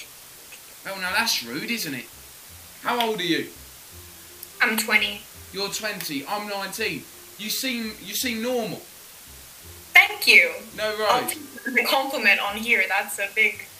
Oh, now that's rude, isn't it? How old are you? I'm 20. You're 20. I'm 19. You seem you seem normal. Thank you. No right. The compliment on here. That's a big.